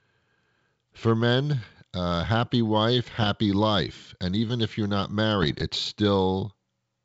For men, uh, happy wife, happy life. And even if you're not married, it still